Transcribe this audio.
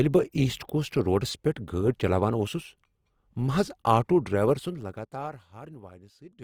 بہٕ east coast roads پیٹھ گٲڈۍ چلاوان اوسُس محض آٹو ڈرائیور سنٛد لگاتار ہارن واینہ سۭتۍ